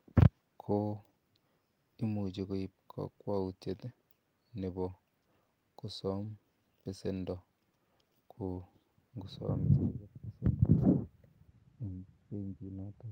Ko imuche koib kakwautiiet ih nebo kosam besendo ko ngosam besendo koingunon